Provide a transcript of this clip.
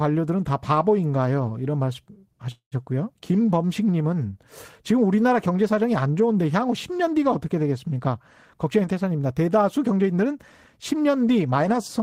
관료들은 다 바보인가요? 이런 말씀 하셨고요. 김범식님은 지금 우리나라 경제 사정이 안 좋은데 향후 10년 뒤가 어떻게 되겠습니까? 걱정이 태산입니다. 대다수 경제인들은 10년 뒤 마이너스